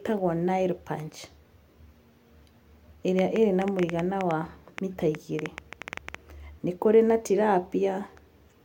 ĩtagwo Nile Perch ĩrĩa ĩna mũigana wa mita igĩrĩ. Nĩ kũrĩ na Tilapia.